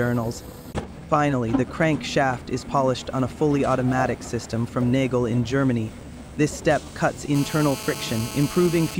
journals. Finally, the crank shaft is polished on a fully automatic system from Nagel in Germany, this step cuts internal friction, improving